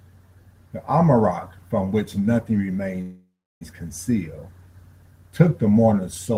The amarok, "from which nothing remains concealed", took the mourner's